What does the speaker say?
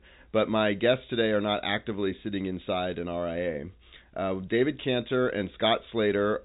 But my guests today are not actively sitting inside an RIA. Uh, David Canter and Scott Slater